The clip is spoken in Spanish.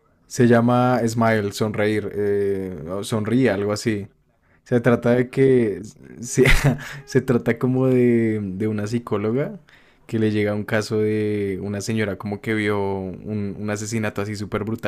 Se llama Smile, sonreír, eh, o sonríe, algo así. Se trata de que, se, se trata como de, de una psicóloga que le llega un caso de una señora como que vio un, un asesinato así súper brutal